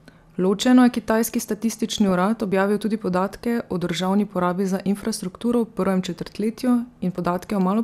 Ločeno je kitajski statistični urad objavil tudi podatke o državni porabi za infrastrukturo v prvem četrtletju in podatke o